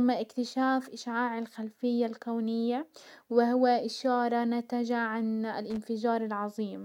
اكتشاف اشعاع الخلفية الكونية، وهو اشارة نتج عن الانفجار العظيم.